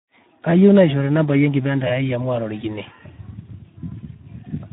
kaayieu naishori nambai enkipande aai amu atorikine